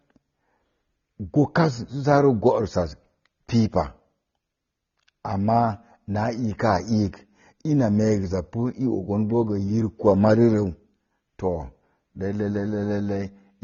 gó ka sə zaa go'ris zaz pi pa amma naa iika iik ina nee gəsa pu i og on boo yirku a mari rez too lelle lellei